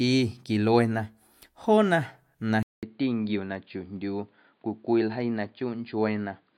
quiluena joona na jndyeti nquiuna chiuu jndyuu cwii cwii ljeii na chuuꞌ nchueena